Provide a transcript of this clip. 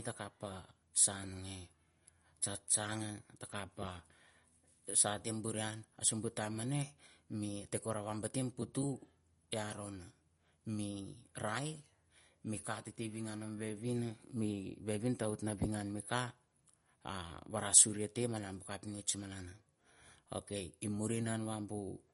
kapah shangeh ta tsangeh tah tsang tah takapha ha, satehburang, simbutime meneh mi tokorarang bihtum tutu gahrang mi raih, mi kapuhanyeh, mi vehvin. Mi vehun tavoth nah han mi kah, ha warasureh kehan malang capmist malanah, ok muhraneuh wah buh